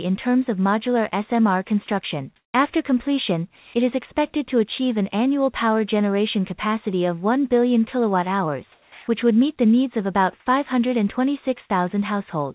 in terms of modular SMR construction. After completion, it is expected to achieve an annual power generation capacity of 1 billion kilowatt-hours, which would meet the needs of about 526,000 households.